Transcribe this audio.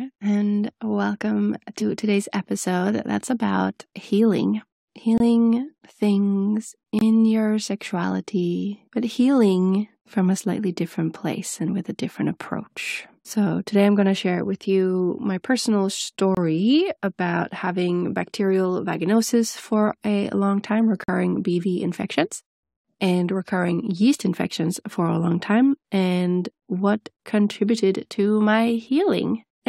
and welcome to today's episode that's about healing. Healing things in your sexuality, but healing from a slightly different place and with a different approach. So, today I'm going to share with you my personal story about having bacterial vaginosis for a long time, recurring BV infections and recurring yeast infections for a long time and what contributed to my healing.